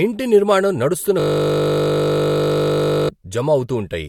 ఇంటి నిర్మాణం నడుస్తున్న జమఅవుతుంటాయి.